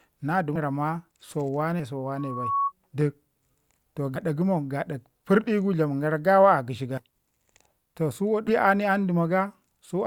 na ramma so wane so wane bai duk gaɗa kəmo gaɗa pərdi di gu dlamin gara gawa a gəshi ganai. Toh su ani an dəma ga, su